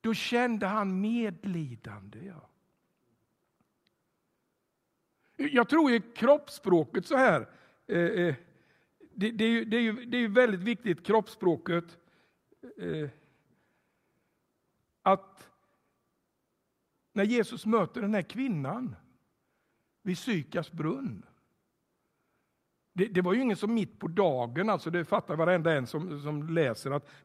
Då kände han medlidande. Ja. Jag tror i kroppsspråket så här, eh, eh det, det, är ju, det, är ju, det är väldigt viktigt, kroppsspråket, eh, att när Jesus möter den här kvinnan vid Sykars brunn. Det, det, var ju ingen som mitt på dagen, alltså det fattar varenda en som, som läser, att